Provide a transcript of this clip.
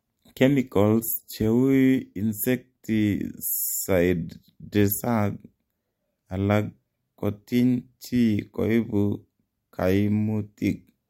chemicals che u insectisidesag alag kotiny chi koibu kaimutig